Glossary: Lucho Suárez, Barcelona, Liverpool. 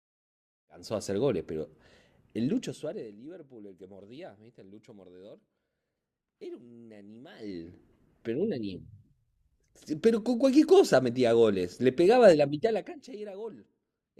el Barcelona se cansó de hacer goles, pero el Lucho Suárez del Liverpool, el que mordía, ¿viste? El Lucho mordedor, era un animal. Pero un animal. Pero con cualquier cosa metía goles. Le pegaba de la mitad de la cancha y era gol.